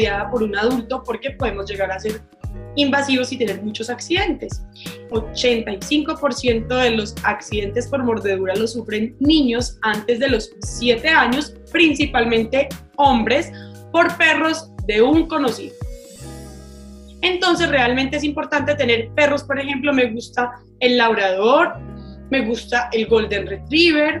mediada por un adulto porque podemos llegar a ser invasivos y tener muchos accidentes. 85% de los accidentes por mordedura los sufren niños antes de los 7 años, principalmente hombres, por perros de un conocido. Entonces realmente es importante tener perros, por ejemplo, me gusta el labrador, me gusta el golden retriever,